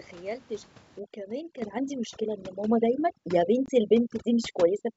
متخيلتش وكمان كان عندي مشكله ان ماما دايما يا بنتي البنت دي مش كويسه